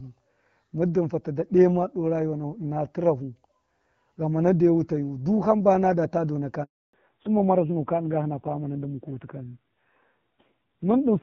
muddin fata dade ma doo rayuwa ṫna trahu ghama de wutayu du hamba nada ta dona kani tlṫmma mara tlṫnu ka dṫnga hṫna pa ghamana ndṫ muku wuṫ kani, mṫn dṫnsu